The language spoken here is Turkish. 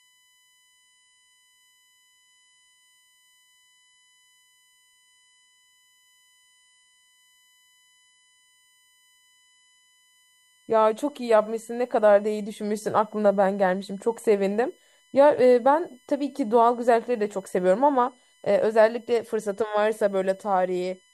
Ya çok iyi yapmışsın, ne kadar da iyi düşünmüşsün. Aklına ben gelmişim. Çok sevindim. Ya e, ben tabii ki doğal güzellikleri de çok seviyorum ama e, özellikle fırsatım varsa böyle tarihi,